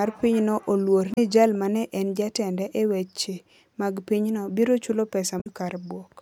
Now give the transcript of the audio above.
mar pinyno oluor ni jal ma ne en jatende e weche mag pinyno biro chulo pesa kar buok.